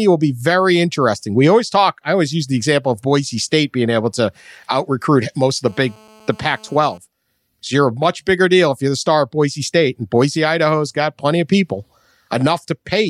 will be very interesting. We always talk, I always use the example of Boise State being able to out recruit most of the big, the Pac 12. So you're a much bigger deal if you're the star of Boise State, and Boise, Idaho's got plenty of people enough to pay